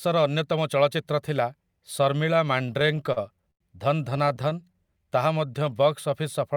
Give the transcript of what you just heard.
ବର୍ଷର ଅନ୍ୟତମ ଚଳଚ୍ଚିତ୍ର ଥିଲା ଶର୍ମିଳା ମାଣ୍ଡ୍ରେଙ୍କ 'ଧନ୍ ଧନା ଧନ୍', ତାହା ମଧ୍ୟ ବକ୍ସ ଅଫିସ ସଫଳତା